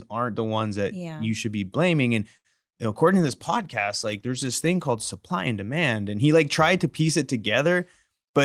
aren't the ones that yeah. you should be blaming. And according to this podcast, like there's this thing called supply and demand. And he like tried to piece it together, but